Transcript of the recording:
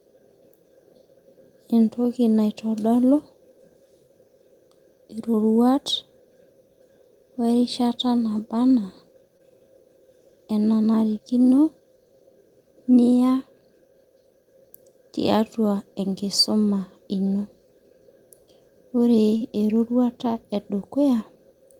entoki naitodolu iroruat orishata naba enaa enanarikinoino ore ero niya tiatua enkuduma tenkisuma